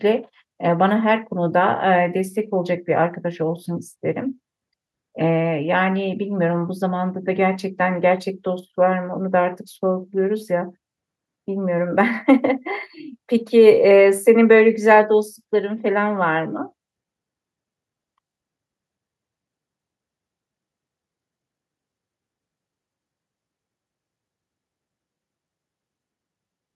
e, bana her konuda e, destek olacak bir arkadaş olsun isterim. Ee, yani bilmiyorum bu zamanda da gerçekten gerçek dost var mı onu da artık sorguluyoruz ya bilmiyorum ben. Peki e, senin böyle güzel dostlukların falan var mı?